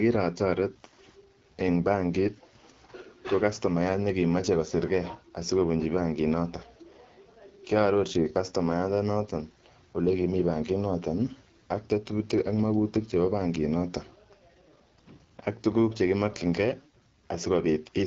nekirotoret en bankit ko kastomayat nekimoche kosirke asikobunchi banki noton, koarorchin kastomayandanoton yekimii kasinoton atetutik ak makutik chebo banki noton, ak tukuk chekimokying'e asikobit